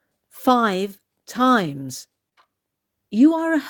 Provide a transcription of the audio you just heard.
Five times. You are a